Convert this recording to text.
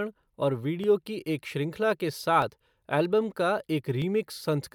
और वीडियो की एक श्रृंखला के साथ एल्बम का एक रीमिक्स संस्करण